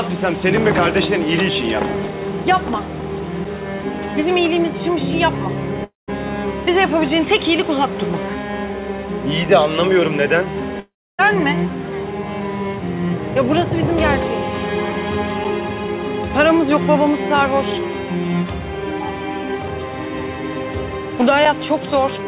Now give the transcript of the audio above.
yaptıysam senin ve kardeşlerin iyiliği için yaptım. Yapma. Bizim iyiliğimiz için bir şey yapma. Bize yapabileceğin tek iyilik uzak durmak. İyi de anlamıyorum neden. Neden mi? Ya burası bizim gerçeğimiz. Paramız yok, babamız sarhoş. Burada hayat çok zor.